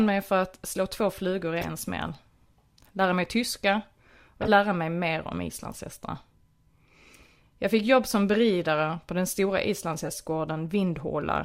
mig för att slå två flugor i en smäll. Lära mig tyska och lära mig mer om islandshästar. Jag fick jobb som beridare på den stora islandshästgården Vindhålar